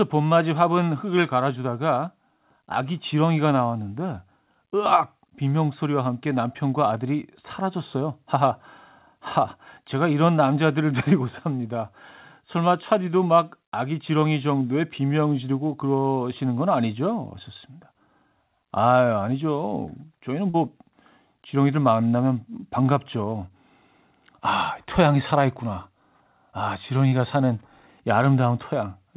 봄맞이 화분 흙을 갈아주다가 아기 지렁이가 나왔는데 으악 비명 소리와 함께 남편과 아들이 사라졌어요. 하하. 하, 제가 이런 남자들을 데리고 삽니다. 설마 차디도 막 아기 지렁이 정도의 비명 지르고 그러시는 건 아니죠? 하셨습니다. 아, 아니죠. 저희는 뭐 지렁이들 만나면 반갑죠. 아, 토양이 살아있구나. 아, 지렁이가 사는 이 아름다운 토양.